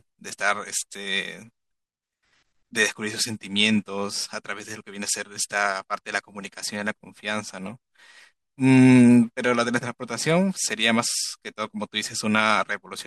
de estar, este, de descubrir sus sentimientos a través de lo que viene a ser esta parte de la comunicación y la confianza, ¿no? Mm, pero la teletransportación sería más que todo, como tú dices, una revolución